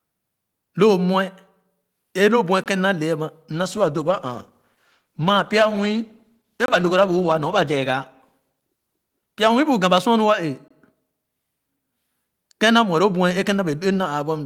lo nue e loo buɛ kan mda ke ama mna su a doo ba aa maa pya nwii e ba lugara bu wa nor ba zeega pya nwii e ba ingara bu wa nor ba zeega pya nwii bu gan ba sua nu wa ee ken mna muɛ lo buɛ e mna bee aabu ama